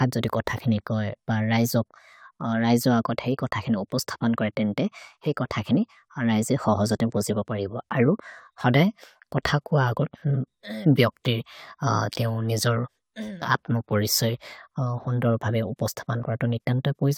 जोदि कोथकिनि कोइ, ब रैजो, रैजो अगद् हेइ कोथकिनि उपस्थपन् करेतेन्ते, हेइ कोथकिनि रैजे ह ह जते बोजिब परिब। अरो हदय् कोथकु अगद् बियोक्तिर्, तेओ निजोर् अत्म परिसै, होन्दोर् भबे उपस्थपन् करतु नितन्त पोएजन्।